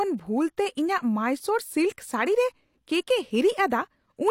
ᱵᱷᱩᱞ ᱛᱮ ᱤᱧᱟᱹᱜ ᱢᱟᱭᱥᱳᱨ ᱥᱤᱞᱠ ᱥᱟᱹᱲᱤᱨᱮ ᱠᱮᱠᱼᱮ ᱦᱤᱨᱤᱪ ᱟᱫᱟ ᱩᱱ